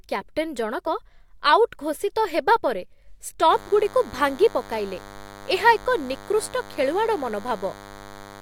Captain ଜଣକ out ଘୋଷିତ ହେବା ପରେ ଷ୍ଟମ୍ପଗୁଡ଼ିକୁ ଭାଙ୍ଗିପକାଇଲେ, ଏହା ଏକ ନିକୃଷ୍ଟ ଖେଳୁଆଡ଼ ମନୋଭାବ।